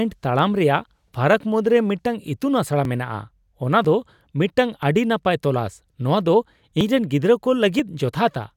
"ᱛᱟᱲᱟᱢ ᱨᱮᱭᱟᱜ ᱯᱷᱟᱨᱟᱠ ᱢᱩᱫᱽᱨᱮ ᱢᱤᱫᱴᱟᱝ ᱤᱛᱩᱱ ᱟᱥᱲᱟ ᱢᱮᱱᱟᱜᱼᱟ ᱚᱱᱟ ᱫᱚ ᱢᱤᱫᱴᱟᱝ ᱟᱹᱰᱤ ᱱᱟᱯᱟᱭ ᱛᱚᱞᱟᱥ ᱾ᱱᱚᱶᱟ ᱫᱚ ᱤᱧ ᱨᱮᱱ ᱜᱤᱫᱽᱨᱟᱹ ᱠᱚ ᱞᱟᱹᱜᱤᱫ ᱡᱚᱛᱷᱟᱛᱟ ᱾"